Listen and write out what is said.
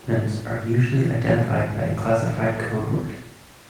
are usually identified by a classified codeword.